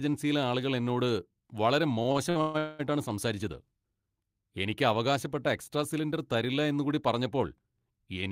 ഏജൻസിയിലെ ആളുകൾ എന്നോട് വളരെ മോശമായിട്ടാണ് സംസാരിച്ചത്. എനിക്ക് അവകാശപ്പെട്ട എക്സ്ട്രാ സിലിണ്ടർ തരില്ല എന്നുകൂടി പറഞ്ഞപ്പോൾ